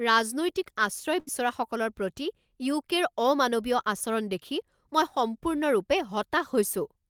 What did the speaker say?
ৰাজনৈতিক আশ্ৰয় বিচৰাসকলৰ প্ৰতি ইউকে ৰ অমানৱীয় আচৰণ দেখি মই সম্পূৰ্ণৰূপে হতাশ হৈছো।